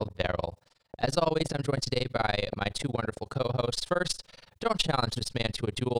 Beryl. As always, I'm joined today by my two wonderful co hosts. First, don't challenge this man to a duel.